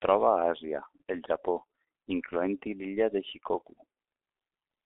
troba a Àsia: el Japó, incloent-hi l'illa de Shikoku.